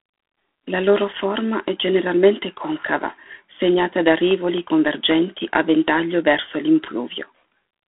La loro forma è generalmente concava, segnata da rivoli convergenti a ventaglio verso l'impluvio.